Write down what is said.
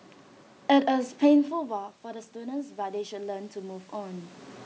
IT is painful for the students but they should learn to move on